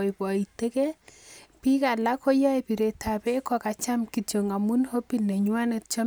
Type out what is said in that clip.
koboiboitegee biik alak koyoe biretab beek kokacham kityo amun hobby nenywanet chome